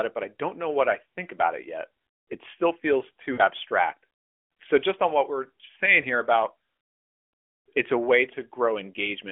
it, but I don't know what I think about it yet. It still feels too abstract. So just on what we're saying here about it's a way to grow engagement